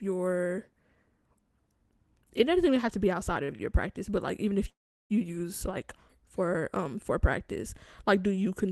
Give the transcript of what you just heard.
your. It doesn't even have to be outside of your practice, but like even if you use like for um for practice, like do you